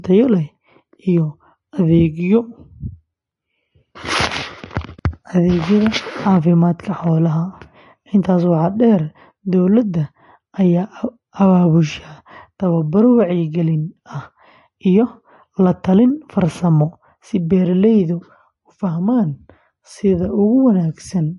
tayo leh, iyo adeegyada caafimaadka xoolaha. Intaas waxaa dheer, dowladda ayaa abaabusha tababaro wacyigelin ah iyo la-talin farsamo si beeraleydu u fahmaan sida ugu wanaagsan